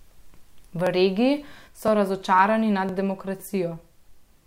V regiji so razočarani nad demokracijo.